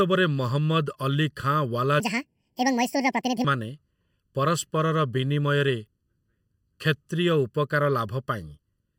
ମହମ୍ମଦ ଅଲୀ ଖାଁ ୱାଲାଜାହା ଏବଂ ମୈଶୂରର ପ୍ରତିନିଧିମାନେ ପରସ୍ପରର ବିନିମୟରେ କ୍ଷେତ୍ରୀୟ ଉପକାର ଲାଭ ପାଇଁ